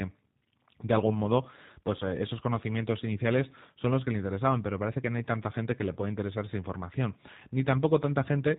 de algún modo, pues eh, esos conocimientos iniciales son los que le interesaban, pero parece que no hay tanta gente que le pueda interesar esa información, ni tampoco tanta gente